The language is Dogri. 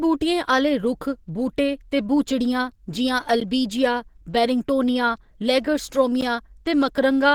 बूटियें आह्‌‌‌ले रूक्ख, बूह्‌‌टे ते ब्हूचड़ियां जि'यां अल्बिजिया, बैरिंगटोनिया, लेगर्सट्रोमिया ते मकरंगा